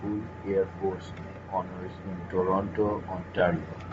full Air Force Honours in Toronto, Ontario.